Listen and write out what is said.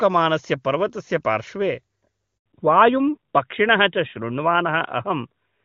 आलोकमानस्य पर्वतस्य पार्श्वे, वायुं पक्षिणः च शृण्वानः अहम्